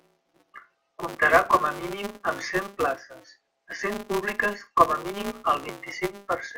Comptarà com a mínim amb cent places, essent públiques com a mínim el vint-i-cinc per